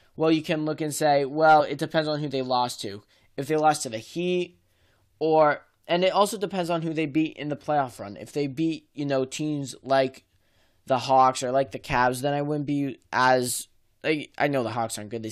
well you can look and say, well, it depends on who they lost to if they lost to the Heat, or and it also depends on who they beat in the playoff run. If they beat, you know, teams like the Hawks or like the Cavs, then I wouldn't be as like, I know the Hawks aren't good this